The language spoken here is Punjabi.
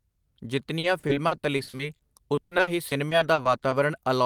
ਜਿਤਨੀਆਂ ਫਿਲਮਾਂ ਤਲਿਸਮੀ, ਉਤਨਾ ਹੀ ਸਿਨਮਿਆਂ ਦਾ ਵਾਤਾਵਰਣ